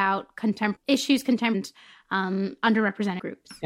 about contemporary issues, contemporary and um, underrepresented groups.